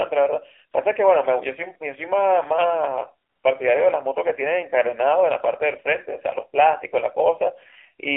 la verdad. Pasa que, bueno, me- yo soy, yo soy más, más partidario de las motos que tienen encarenado en la parte del frente, o sea, los plásticos, la cosa,